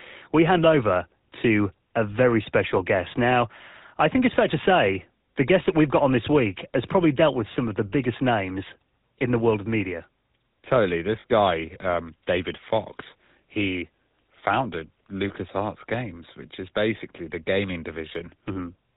we hand over to a very special guest. Now, I think it's fair to say the guest that we've got on this week has probably dealt with some of the biggest names in the world of media. Totally. This guy, um, David Fox, he founded LucasArts Games, which is basically the gaming division mm-hmm.